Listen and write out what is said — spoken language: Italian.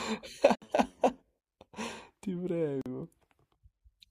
Ti prego.